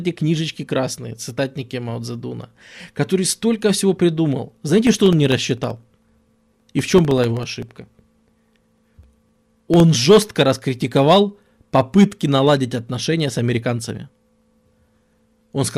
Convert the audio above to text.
эти книжечки красные, цитатники Мао Цзэдуна, который столько всего придумал. Знаете, что он не рассчитал? И в чем была его ошибка? Он жестко раскритиковал попытки наладить отношения с американцами. Он сказал,